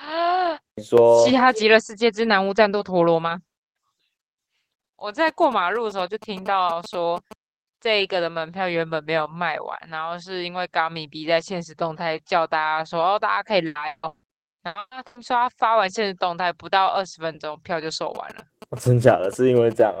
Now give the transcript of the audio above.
你说嘻哈极乐世界之南无战斗陀螺吗？我在过马路的时候就听到说，这个的门票原本没有卖完，然后是因为高米 B 在现实动态叫大家说哦，大家可以来哦。然后他听说他发完现实动态不到二十分钟，票就售完了。真假的？是因为这样